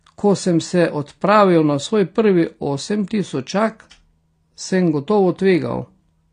Ko sem se odpravil na svoj prvi osemtisočak, sem gotovo tvegal.